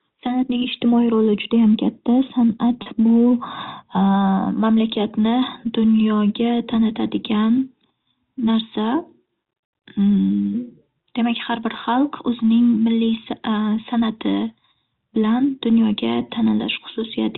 San'atning ijtimoiy roli judayam katta. San'at bu- mamlakatni dunyoga tanitadigan narsa. Demak har bir xalq o'zining milliy sa- san'ati bilan dunyoga tanilish xususiyatiga